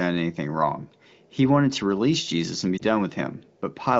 done anything wrong. He wanted to release Jesus and be done with him, but Pilate